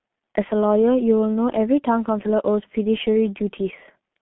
as a lawyer you will know every Town Councillor owes fiduciary duties